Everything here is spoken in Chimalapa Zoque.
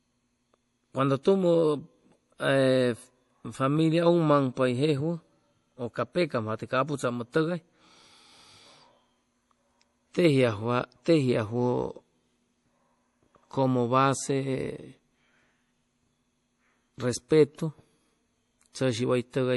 cuando tumʉ ee familia ʉgmaŋpa hʉy jejwʉy ʉ ca pecam jate ca aputzamʉ tʉgay tejiajwa tejiajwʉ como base respetu chʉshi way tʉgay